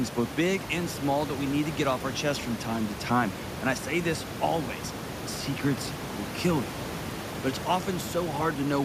both big and small that we need to get off our chest from time to time. And I say this always secrets will kill you, but it's often so hard to know